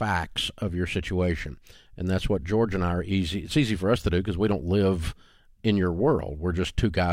facts of your situation? And that's what George and I are easy. It's easy for us to do because we don't live in your world. We're just two guys